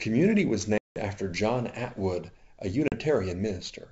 community was named after John Atwood, a Unitarian minister.